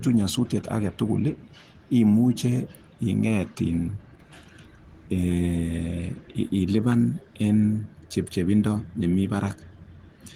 nyosutiet imuche ilipan eng chepchepindo nemi barak.